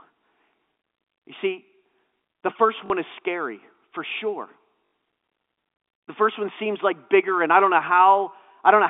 you see, the first one is scary for sure. The first one seems like bigger, and I don't know how, I don't know